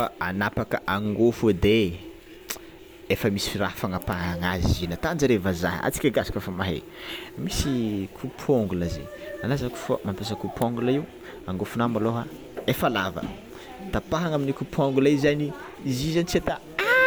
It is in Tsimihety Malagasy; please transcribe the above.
anapaka angofo edy e efa misy raha fagnapahan'anazy zio nataonjareo vazaha antsika gasy ko efa mahay, misy coupe ongle zay anao zany fo ampiasa coupe ongle io, angofonao môlô efa lava tapahangna amin'io coupe ongle io zany izy io zany tsy atao